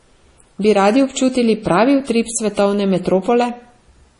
Bi radi občutili pravi utrip svetovne metropole?